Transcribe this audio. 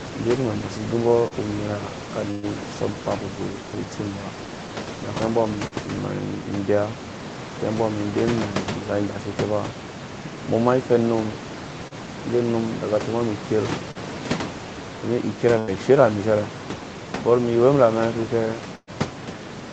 ing dzowukũ imang-nang asi igɔmbɔ unera aka ani sɔm ukpa ukubewe ri tsim ba, umbɔ ahwɛngmbɔ mum ĩbemum inya ighaingbashi utepa umum uma ifɛn num adaka actomuwa umum iker ingge ikerha isherami icɛrɛ ubor umum iwumum na amɛn kirika